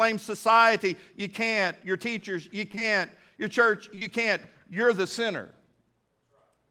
blame society, you can't. Your teachers, you can't. Your church, you can't. You're the sinner.